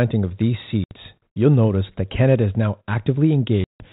planting of these seeds, you'll notice that Canada is now actively engaged